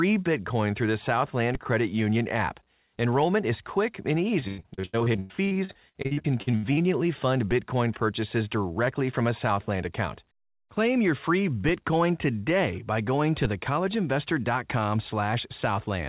Bitcoin through the Southland Credit Union app. Enrollment is quick and easy, there's no hidden fees, and you can conveniently fund Bitcoin purchases directly from a Southland account. Claim your free Bitcoin today by going to thecollegeinvestor.com slash Southland.